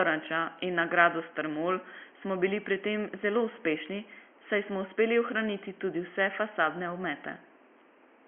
Drnča in na gradu Strmol smo bili pri tem zelo uspešni, saj smo uspeli ohraniti tudi vse fasadne omete.